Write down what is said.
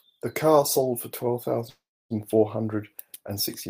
The car sold for twelve thousand four hundred and sixty